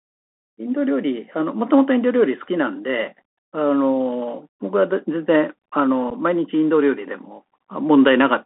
インド料理、あの、もともとインド料理好きなんで、あの僕は全然、あの毎日インド料理でもあ問題なかっ